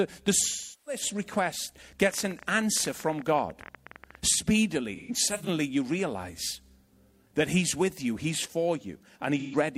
the, request gets an answer from God speedily, and suddenly you realize that He's with you, He's for you, and He's ready